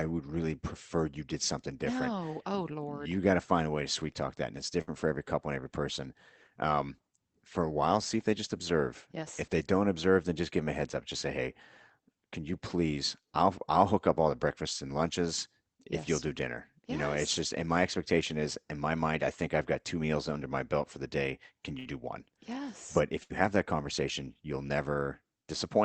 would really prefer you did something different. No. Oh, Lord. You got to find a way to sweet talk that. And it's different for every couple and every person. Um, for a while, see if they just observe. Yes. If they don't observe, then just give them a heads up. Just say, hey, can you please, I'll, I'll hook up all the breakfasts and lunches if yes. you'll do dinner. Yes. You know, it's just, and my expectation is, in my mind, I think I've got two meals under my belt for the day. Can you do one? Yes. But if you have that conversation, you'll never disappoint.